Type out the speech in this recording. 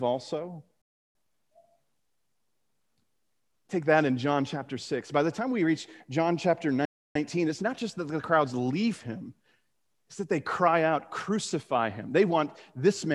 also? Take that in John chapter 6. By the time we reach John chapter 19, it's not just that the crowds leave him, is that they cry out, Crucify him. They want this